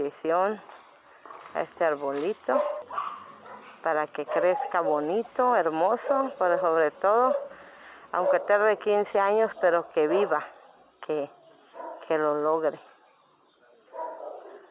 bendición a este arbolito para que crezca bonito, hermoso, pero sobre todo, aunque tarde 15 años, pero que viva que, lo logre.